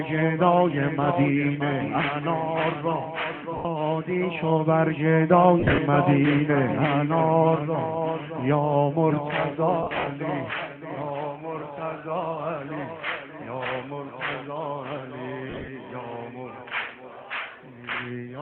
جدای مدینه انار را تو بر گدای مدینه هنار یا مرتضا علی یا مرتضا علی یا مرتضا علی